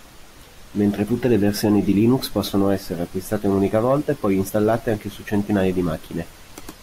Mentre tutte le versioni di Linux possono essere acquistate un'unica volta e poi installate anche su centinaia di macchine.